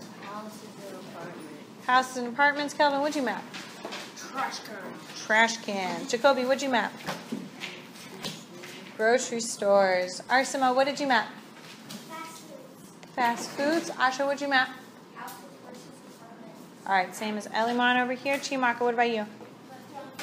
Houses and apartments. and apartments. Kelvin, what'd you map? Trash can. Trash can. Jacoby, what'd you map? Grocery stores. Arsima, what did you map? Fast foods. Fast foods. Asha, what'd you map? All right, same as Eliman over here. Chiamaka, what about you?